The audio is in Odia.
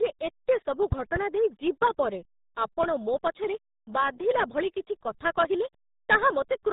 ଏତେ ସବୁ ଘଟଣା ଦେଇ ଯିବା ପରେ, ଆପଣ ମୋ ପଛରେ ବାଧିଲା ଭଳି କିଛି କଥା କହିଲେ, ତାହା ମୋତେ